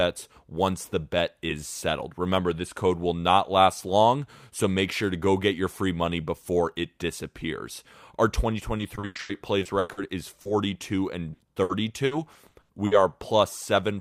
bets once the bet is settled. Remember, this code will not last long, so make sure to go get your free money before it disappears. Our 2023 straight plays record is 42 and 32. We are plus